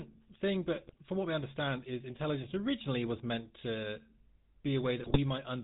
thing, but from what we understand, is intelligence originally was meant to be a way that we might